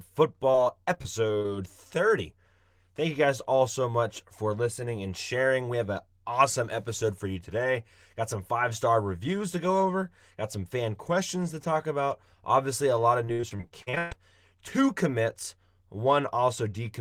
Football, episode 30. Thank you guys all so much for listening and sharing. We have an awesome episode for you today. Got some five star reviews to go over, got some fan questions to talk about. Obviously, a lot of news from camp, two commits, one also decommit